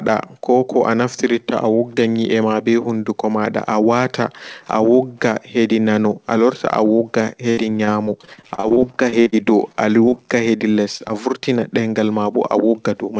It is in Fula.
ɓutol ɓoddum laɓɓdum se ahaɓɓa ha ati maajum